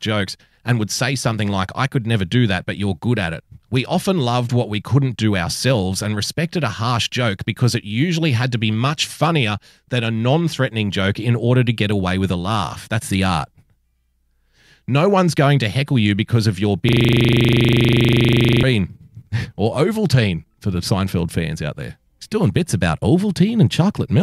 jokes and would say something like, I could never do that, but you're good at it. We often loved what we couldn't do ourselves and respected a harsh joke because it usually had to be much funnier than a non threatening joke in order to get away with a laugh. That's the art. No one's going to heckle you because of your bit Wolverine or Ovaltine for the Seinfeld fans out there. He's doing bits about Ovaltine and chocolate